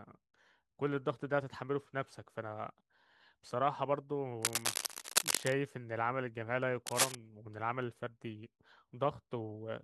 كل الضغط ده هتتحمله في نفسك فانا بصراحة برضو شايف ان العمل الجماعي لا يقارن وان العمل الفردي ضغط و...